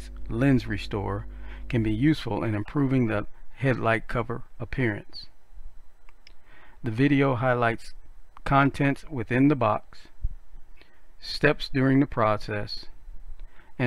Lens Restore can be useful in improving the headlight cover appearance. The video highlights contents within the box, steps during the process, and